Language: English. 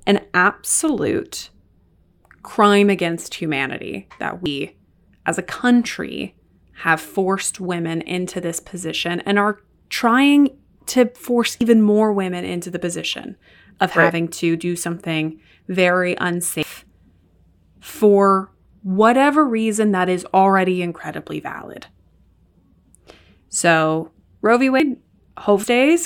an absolute crime against humanity that we, as a country, have forced women into this position and are trying to force even more women into the position of right. having to do something very unsafe for whatever reason that is already incredibly valid. So Roe v. Wade hopefully stays